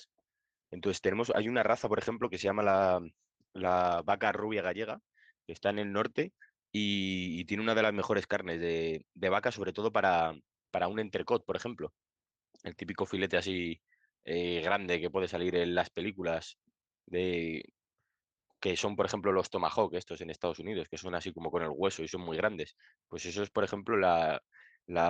Entonces tenemos, hay una raza, por ejemplo, que se llama la, la vaca rubia gallega, que está en el norte y, y tiene una de las mejores carnes de, de vaca, sobre todo para, para un entrecot, por ejemplo. El típico filete así eh, grande que puede salir en las películas de, que son, por ejemplo, los tomahawk, estos en Estados Unidos, que son así como con el hueso y son muy grandes. Pues eso es, por ejemplo, la, la